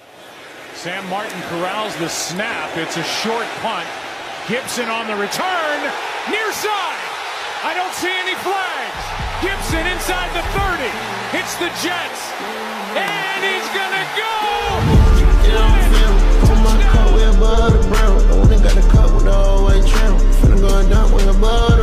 Sam Martin corrals the snap. It's a short punt. Gipson on the return. Near side. I don't see any flags. Gipson inside the 30. It's the Jets.